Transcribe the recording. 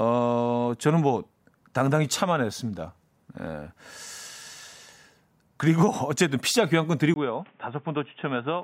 어, 저는 뭐 당당히 참아냈습니다. 예. 그리고 어쨌든 피자 교환권 드리고요. 다섯 분 더 추첨해서